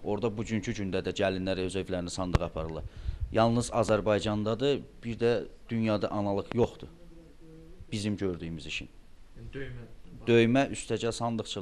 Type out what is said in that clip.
Orada bugünkü gündə də gəlinlər öz evlərini sandığa aparırlar. Yalnız Azərbaycandadır, bir də dünyada analıq yoxdur. Bizim gördüyümüz işin. Yəni Döymə. Döymə üstəcə sandıqçılıq.